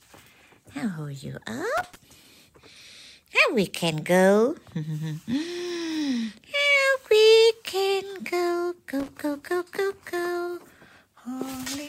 I'll hold you up. How we can go. How we can go, go, go, go, go, go. Holy